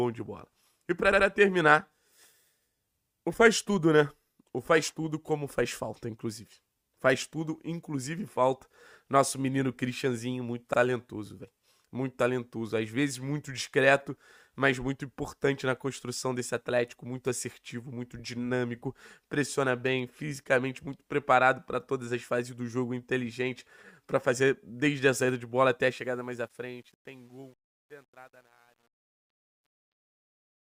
bom de bola. E para terminar, o faz tudo, né? O faz tudo como faz falta, inclusive. Faz tudo, inclusive falta. Nosso menino Christianzinho, muito talentoso, velho. Muito talentoso. Às vezes muito discreto, mas muito importante na construção desse Atlético, muito assertivo, muito dinâmico, pressiona bem, fisicamente muito preparado para todas as fases do jogo, inteligente para fazer desde a saída de bola até a chegada mais à frente, tem gol, tem entrada na área. O Christian, cara, é,